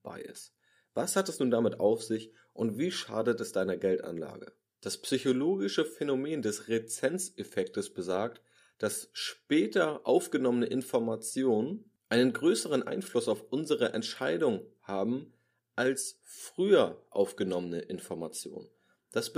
Bias. Was hat es nun damit auf sich und wie schadet es deiner Geldanlage? Das psychologische Phänomen des Rezenzeffektes besagt, dass später aufgenommene Informationen einen größeren Einfluss auf unsere Entscheidung haben als früher aufgenommene Informationen. Das